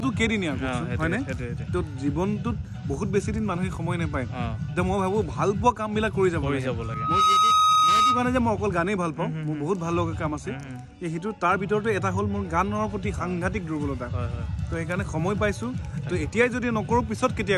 কেইদিনীয়া জীৱনটোত বহুত বেছি দিন মানুহে সময় নাপায় এতিয়া মই ভাবো ভাল পোৱা কামবিলাক কৰি যাব লাগে মোৰ যিহেতু মই এইটো কাৰণে যে মই অকল গানেই ভাল পাওঁ মোৰ বহুত ভাল লগা কাম আছে সেইটো তাৰ ভিতৰতো এটা হ'ল মোৰ গানৰ প্ৰতি সাংঘাতিক দুৰ্বলতা তো সেইকাৰণে সময় পাইছো তো এতিয়াই যদি নকৰো পিছত কেতিয়া